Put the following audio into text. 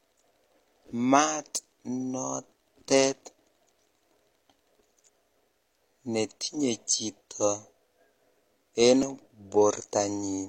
maat notet netinyei chito en porto nyin